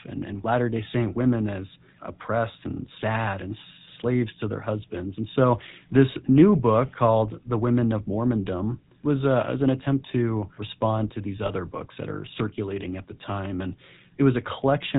and, and Latter day Saint women as oppressed and sad and slaves to their husbands. And so, this new book called The Women of Mormondom was, uh, an attempt to respond to these other books that are circulating at the time. And it was a collection